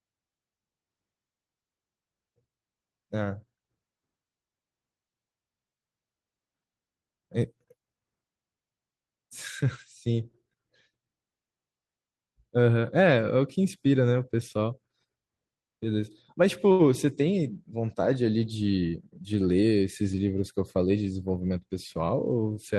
é, é, sim. aham. É, é o que inspira, né, o pessoal. Beleza. Mas, tipo, você tem vontade ali de, de ler esses livros que eu falei de desenvolvimento pessoal ou você